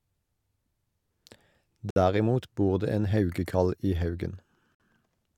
Derimot bor det en haugekall i haugen.